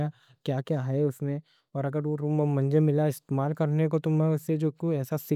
کیا کیا ہے اس میں۔ اور اگر وہ روم منجھے ملا استعمال کرنے کو تو میں اس میں جو کوئی ایسا